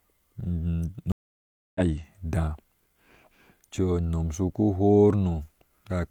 nɔ cai idaa ocu o nam shiko horno na